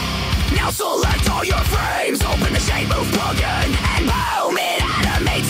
Now select all your frames, open the shape move plugin, and boom, it animates